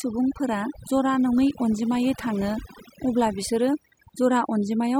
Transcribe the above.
सुबंफोरा जरा नङै अनजिमायै थाङो, अब्ला बिसोरो जरा अनजिमायाव